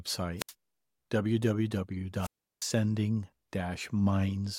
website, www.ascending-minds.com,